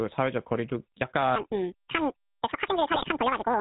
사회적 거리도 약간 음. 칸그 학생들 사이에 칸 벌려가지고